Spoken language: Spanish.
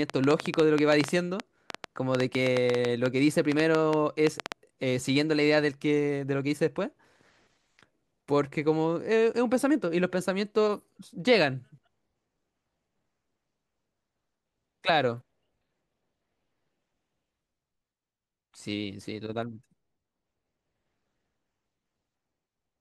lógico de lo que va diciendo, como de que lo que dice primero es eh, siguiendo la idea del que, de lo que dice después, porque como eh, es un pensamiento y los pensamientos llegan, claro. Sí, sí, totalmente.